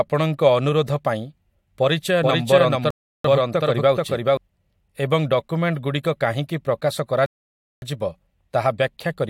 ଆପଣଙ୍କ ଅନୁରୋଧ ପାଇଁ ପରିଚୟ ନମ୍ବର୍ ଅନ୍ତର୍ଭୁକ୍ତ କରିବା ଉଚିତ୍ ଏବଂ ଡକୁମେଣ୍ଟଗୁଡ଼ିକ କାହିଁକି ପ୍ରକାଶ କରାଯିବ ତାହା ବ୍ୟାଖ୍ୟା